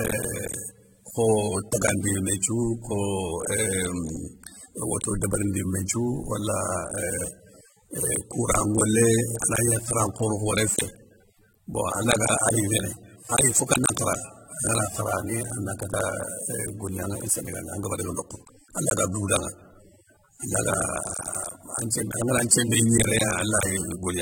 éuuh kho tagandi méthiou, kho éuuhm woto débérindi méthiou wala éuuh kouran ngolé anagni kharan nkhore khoré fé, bon alaga arrivéné, kha i foka na nkhara, angana khara ni, ana kata golignanŋa sénégal an ngama daga nokhou, alaga dou danŋa, alaga ahh an nthiémbé angara nthiémbé gni yéré, alay golignanŋa.